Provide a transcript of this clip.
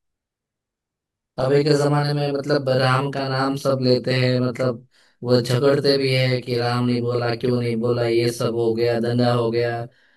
अभी के जमाने में मतलब राम का नाम सब लेते हैं मतलब वो झगड़ते भी है कि राम नहीं बोला क्यों नहीं बोला ये सब हो गया दंगा हो गया